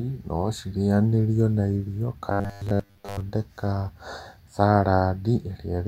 nocirĩanĩrio na irio, kana cigathondeka saladi, ĩrĩa